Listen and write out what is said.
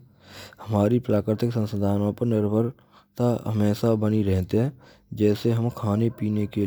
hamari prakrutik sansadhanon per nirbharta hamesha bani rahte hain. Jaise ham khane pine ke